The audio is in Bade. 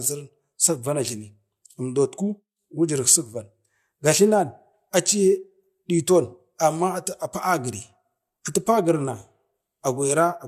sirin sikvan ajlemi emdotku wujurik sikvan. Gatlenan aciye ɗiton amma agwen atapa a giri- agwara a